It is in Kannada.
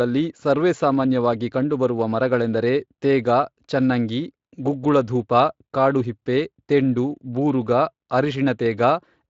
ಸರ್ವೇಸಾಮಾನ್ಯವಾಗಿ ಕಂಡುಬರುವ ಮರಗಳೆಂದರೆ ತೇಗ, ಚನ್ನಂಗಿ, ಗುಗ್ಗುಳ ಧೂಪ, ಕಾಡು ಹಿಪ್ಪೆ, ತೆಂಡು, ಬೂರುಗ, ಅರಿಶಿಣ ತೇಗ,